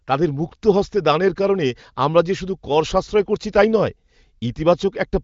তাদের মুক্তহস্তে দানের কারণে আমরা যে শুধু কর সাশ্রয় করছি তাই নয়, ইতিবাচক একটা